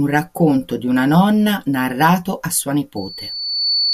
un racconto di una nonna narrato a sua nipote.